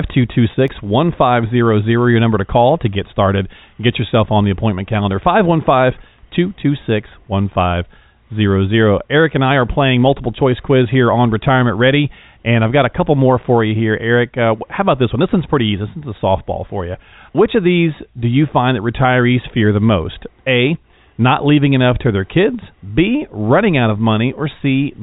226 1500, your number to call to get started get yourself on the appointment calendar. 515 226 1500. Eric and I are playing multiple choice quiz here on Retirement Ready, and I've got a couple more for you here, Eric. Uh, how about this one? This one's pretty easy. This is a softball for you. Which of these do you find that retirees fear the most? A, not leaving enough to their kids, B, running out of money, or C,